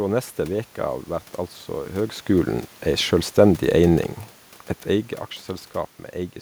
Frå neste veke av vert altså høgskulen ei sjølvstendig eining, eit eige aksjeselskap med eige